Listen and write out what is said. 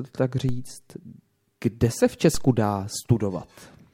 to tak říct. Kde se v Česku dá studovat?